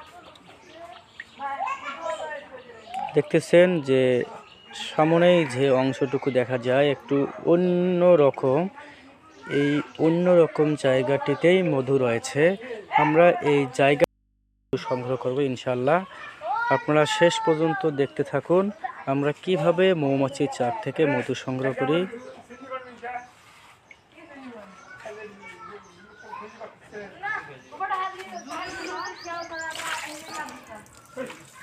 দেখতেছেন যে সামনেই যে অংশটুকু দেখা যায় একটু অন্য রকম এই অন্য রকম জায়গাটিতেই মধু রয়েছে আমরা এই জায়গা সংগ্রহ করব ইনশাল্লাহ আপনারা শেষ পর্যন্ত দেখতে থাকুন আমরা কিভাবে মৌমাছির চাক থেকে মধু সংগ্রহ করি